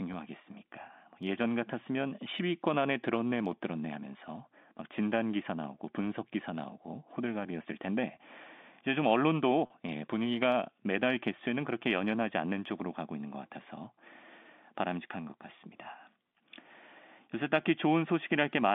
중요하겠습니까? 뭐 예전 같았으면 10위권 안에 들었네 못 들었네 하면서 막 진단 기사 나오고 분석 기사 나오고 호들갑이었을 텐데 이제 좀 언론도 예, 분위기가 매달 개수에는 그렇게 연연하지 않는 쪽으로 가고 있는 것 같아서 바람직한 것 같습니다. 요새 딱히 좋은 소식이랄 게 많이